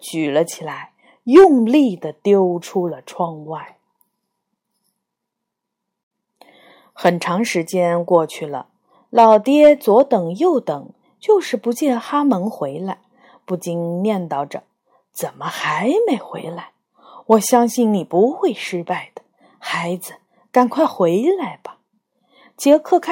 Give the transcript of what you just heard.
举了起来，用力的丢出了窗外。很长时间过去了，老爹左等右等，就是不见哈蒙回来，不禁念叨着：“怎么还没回来？”我相信你不会失败的，孩子，赶快回来吧。杰克看